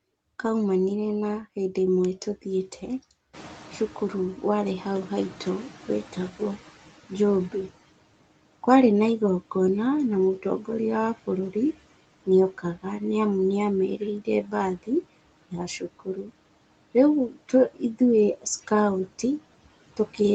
kaumanire na hĩndĩ ĩmwe tũthiĩte cukuru warĩ hau haitũ wetagwo Njũmbĩ, kwarĩ na igongona na mũtongoria wa bũrũri nĩ okaga , nĩ amu nĩ amerĩire bathi ya cukuru, rĩu ithuĩ scout tũkĩrwo